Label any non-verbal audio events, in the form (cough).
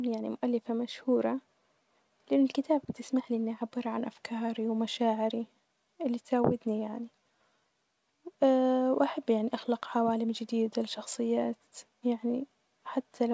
يعني مؤلفة مشهورة، لإن الكتاب بتسمحلي أن أعبر عن أفكاري ومشاعري اللي سوتني يعني، (hesitation) وأحب أخلق عوالم جديدة لشخصيات يعني حتى لو